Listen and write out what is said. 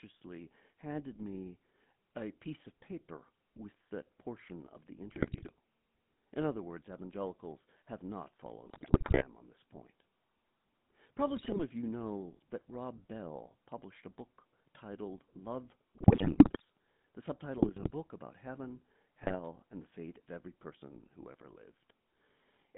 handed me a piece of paper with that portion of the interview. In other words, evangelicals have not followed Billy Graham on this point. Probably some of you know that Rob Bell published a book titled Love Wins. The subtitle is a book about heaven hell, and the fate of every person who ever lived.